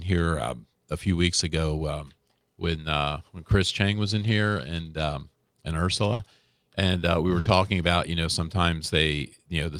here um, a few weeks ago um, when uh, when Chris Chang was in here and um, and Ursula and uh, we were talking about you know sometimes they you know the